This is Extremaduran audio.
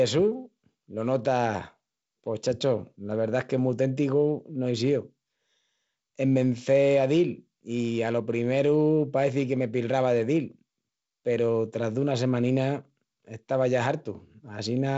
essu? Lo notas? Pos, chacho, la verdá es que mu téntigu no ei síu. EsmenCé a dil i,alo primeru paeci que me pilrava de dil. Peru tras dunas semaninas estava ya hartu assina